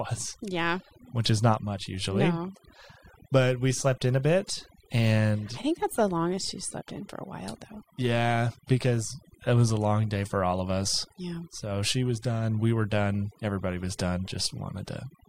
us. Yeah. Which is not much usually. No. But we slept in a bit and I think that's the longest you slept in for a while though. Yeah, because it was a long day for all of us. Yeah. So she was done. We were done. Everybody was done. Just wanted to